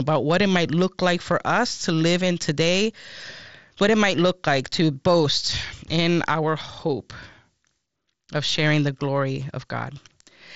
about what it might look like for us to live in today what it might look like to boast in our hope of sharing the glory of God.